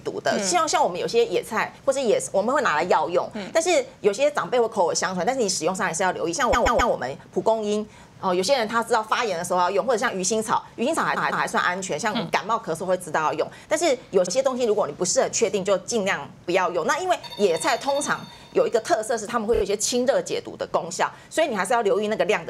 毒的。像像我们有些野菜或者野，我们会拿来药用，但是有些长辈会口耳相传，但是你使用上还是要留意。像我们蒲公英。哦，有些人他知道发炎的时候要用，或者像鱼腥草，鱼腥草还算安全，像感冒咳嗽会知道要用。但是有些东西如果你不是很确定，就尽量不要用。那因为野菜通常有一个特色是他们会有一些清热解毒的功效，所以你还是要留意那个量